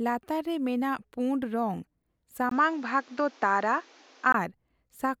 ᱞᱟᱛᱟᱨ ᱨᱮ ᱢᱮᱱᱟᱜ ᱯᱩᱸᱰ ᱨᱚᱝ ᱥᱟᱢᱟᱝ ᱵᱷᱟᱜᱽ ᱫᱚ ᱛᱟᱨᱟ ᱟᱨ